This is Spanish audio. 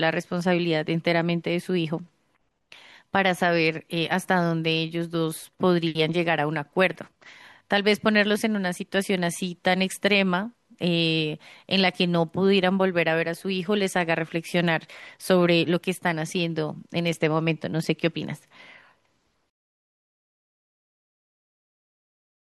la responsabilidad enteramente de su hijo para saber eh, hasta dónde ellos dos podrían llegar a un acuerdo. Tal vez ponerlos en una situación así tan extrema, eh, en la que no pudieran volver a ver a su hijo, les haga reflexionar sobre lo que están haciendo en este momento. No sé qué opinas.